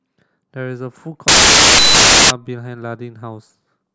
there is a food court selling Bratwurst behind Landin house